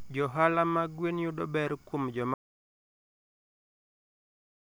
Johala mag gwen yudo ber kuom joma